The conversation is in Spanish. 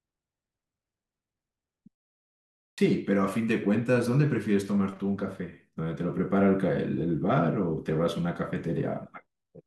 sí, pero a fin de cuentas, ¿dónde prefieres tomar tú un café? ¿Dónde te lo prepara el, ca- el- el bar o te vas a una cafetería?